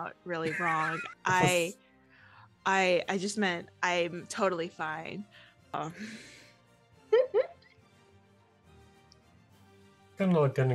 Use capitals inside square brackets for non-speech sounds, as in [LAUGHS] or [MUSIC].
out really wrong. [LAUGHS] I I I just meant I'm totally fine. Um [LAUGHS] I'm not gonna